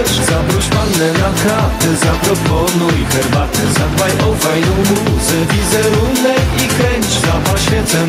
na chatę Zaproponuj herbatę Zadbaj o fajną muzę Wizerunek i chęć Zapal świecę